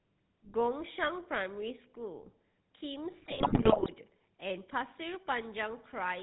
Gongshang Primary School Kim Seng Road and Pasir Panjang Christ